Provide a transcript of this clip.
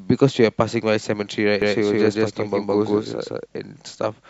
because we are passing by cemetery right so he was just talking about ghost and stuff